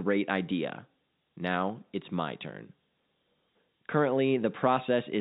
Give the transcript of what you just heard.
great idea! Now it's my turn. Currently, the process is